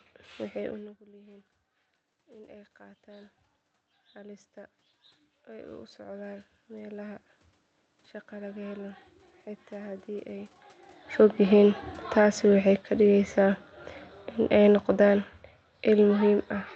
waxay u nugul yihiin in ay qaataan halista oo ay u socdaan meelaha shaqo laga helo xitaa haddii ay fog yihiin taasi waxay ka dhigaysaa in ay noqdaan il muhiim ah oo